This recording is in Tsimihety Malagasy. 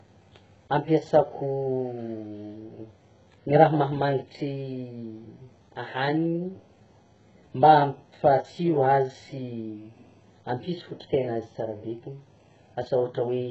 ampiasako ny raha mahamanitry ahaniny, mba hampatsiro azy sy hampisy otrikaina azy tsara be, ohatra hoe